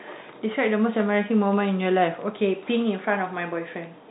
beside the most embarassing moment in your life okay peeing in front of my boyfriend